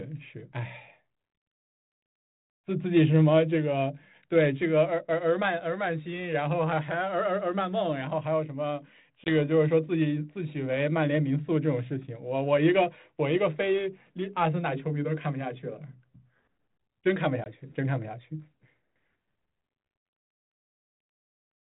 是，哎。自自己是什么这个对这个而而而曼而曼心，然后还还而而而曼梦，然后还有什么这个就是说自己自诩为曼联名宿这种事情，我我一个我一个非利阿森纳球迷都看不下去了，真看不下去，真看不下去。